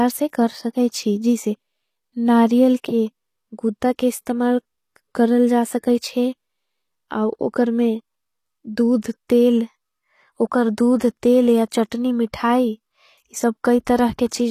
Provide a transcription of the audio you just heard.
से। कर सकेच्छे जिसे नारियल के गुद्धा के इस्तमाल करल। जा सकेच्छे औकर में दूद तेल या चटनी मिठाई ये सब। कई तरह के चीज़